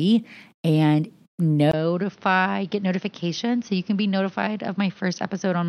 and notify, get notification so you can be notified of my first episode on